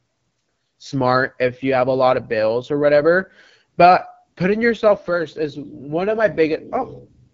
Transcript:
smart if you have a lot of bills or whatever. But putting yourself first is one of my biggest. Oh,